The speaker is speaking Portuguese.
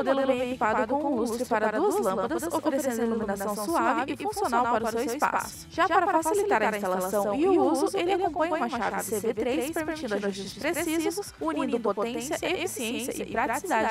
modelo vem equipado com um lustre para duas lâmpadas, oferecendo iluminação suave e funcional para o seu espaço. Já para facilitar a instalação e o uso, ele acompanha uma chave CV3, permitindo ajuste ajustes precisos, unindo potência, eficiência e praticidade